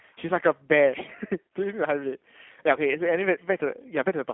she's like a bear need to hibernate ya okay is anyway back to the ya back to the